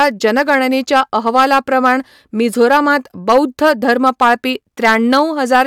जनगणनेच्या अहवाला प्रमाण मिझोरामांत बौध्द धर्म पाळपी त्र्याण्णव हजार